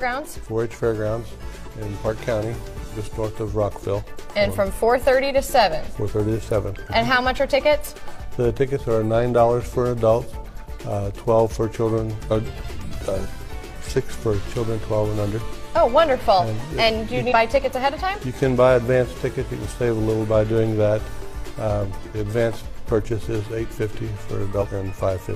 Fairgrounds? 4-H Fairgrounds in Parke County, just north of Rockville. And from 4.30 to 7? 4.30 to 7. And how much are tickets? The tickets are $9 for adults, uh, 12 for children, uh, uh, 6 for children 12 and under. Oh, wonderful. And, and do you, you, need buy tickets ahead of time? You can buy advance tickets. You can save a little by doing that. Um, advanced purchase is 850 for adult and 550